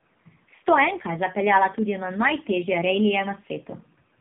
Stoenka je zapeljala tudi na najtežje relije na svetu.